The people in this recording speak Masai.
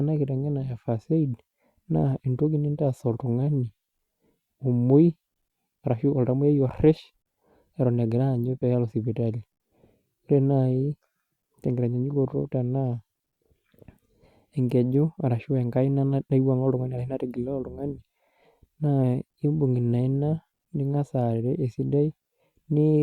enakitengena e first aid, naa entoki nintaas oltungani omoi, arashu oltamoyia orrish eton ekira aanyu peelo sipitali. Wore naai tenkitanyanyukoto tenaa enkeju arashu enkaina naiwuanga oltungani ashu natigile oltungani, naa iimbung inaina, ningas airerio esidai, niirin